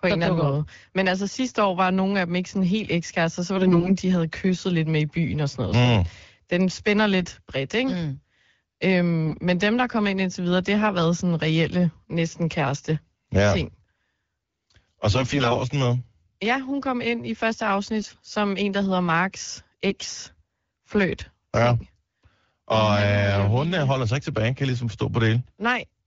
på en eller anden måde. Men altså sidste år var nogle af dem ikke sådan helt ekskærester, så var det nogen, de havde kysset lidt med i byen og sådan noget. Mm. Så den spænder lidt bredt, ikke? Mm. Øhm, men dem, der kommer ind indtil videre, det har været sådan reelle, næsten kæreste ja. ting. Og så er Fie Larsen med. Ja, hun kom ind i første afsnit som en, der hedder Marks X fløt Ja. Og, og øh, hun lige... Øh, holder sig ikke tilbage, kan jeg ligesom forstå på det hele. Nej,